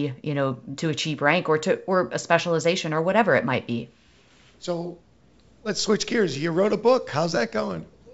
you know, to achieve rank or to or a specialization or whatever it might be. So, let's switch gears. You wrote a book. How's that going?